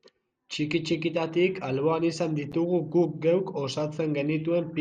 Txiki-txikitatik alboan izan ditugu guk geuk osatzen genituen